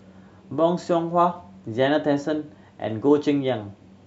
Bong Hwa Zena Tessensohn and Goh Cheng Liang